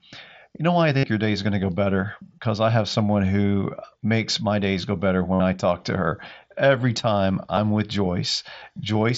You know why I think your day is going to go better? Because I have someone who makes my days go better when I talk to her. Every time I'm with Joyce, Joyce